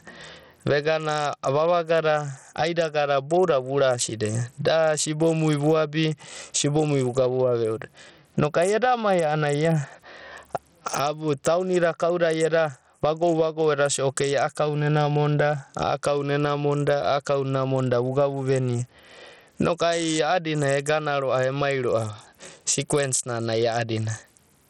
vegana vavagada, aidagada vurasida. Da sibomui vuabi, sibomui vuga vuvave'o. Inok ai eda mai a'ana ia taonida kaudada ai eda vago'uvago'u edasia okei a'a kauna ena monida. a'a kauna ena monda, a'a kau na ena monda vuga vuvenia inokai a'adina egana ro'ava emai ro'ava sikuens nana ai a'adina.